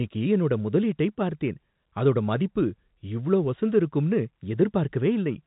இன்னிக்கு என்னோட முதலீட்டைப் பார்த்தேன், அதோட மதிப்பு இவ்ளோ உசந்து இருக்கும்னு எதிர்பார்க்கவே இல்லை.